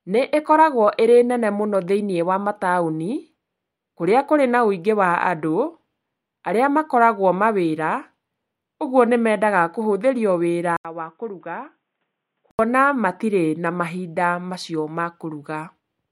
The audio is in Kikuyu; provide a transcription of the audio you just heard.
nĩ ĩkoragwo ĩrĩ nene mũno thĩiniĩ wa mataũni, kũrĩa kũrĩ na ũingĩ wa andũ, arĩa makoragwo mawĩra ũgwo nĩmendaga kũhũthĩrio wĩra wa kũruga kwona matirĩ na mahinda macio ma kũruga.